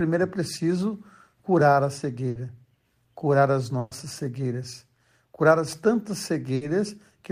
primeiro é preciso curar a cegueira, curar as nossas cegueiras, curar as tantas cegueiras que